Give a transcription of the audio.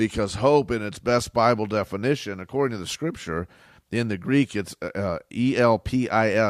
because hope, in its best Bible definition, according to the Scripture, in the Greek it's uh, E L P I